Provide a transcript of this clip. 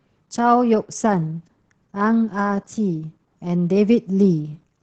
Chao Yoke San Ang Ah Tee and David Lee